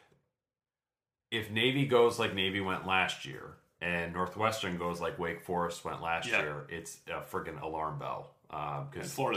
if Navy goes like Navy went last year, and Northwestern goes like Wake Forest went last yeah. year, it's a freaking alarm bell. Because um, Florida